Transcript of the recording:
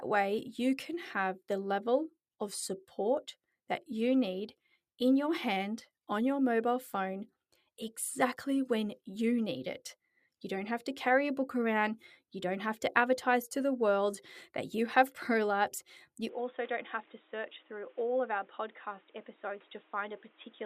way you can have the level of support that you need in your hand on your mobile phone exactly when you need it. You don't have to carry a book around. You don't have to advertise to the world that you have prolapse. You also don't have to search through all of our podcast episodes to find a particular